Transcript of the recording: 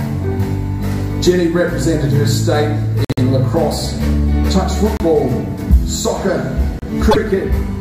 Jenny represented her state in lacrosse, touch football, soccer, cricket,